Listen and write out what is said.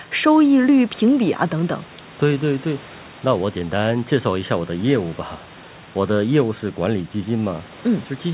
收益率评比啊等等。对对对，那我简单介绍一下我的业务吧。我的业务是管理基金嘛，嗯，就是基